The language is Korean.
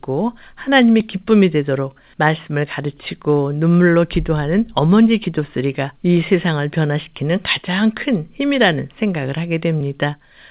알고 하나님의 기쁨이 되도록 말씀을 가르치고 눈물로 기도하는 어머니 기도소리가 이 세상을 변화시키는 가장 큰 힘이라는 생각을 하게 됩니다.